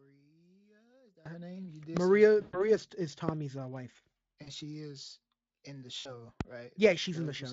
Maria is that her name? Maria is Tommy's uh, wife, and she is in the show, right? Yeah, she's in the show.